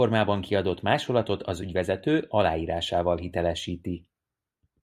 formában kiadott másolatot az ügyvezető aláírásával hitelesíti.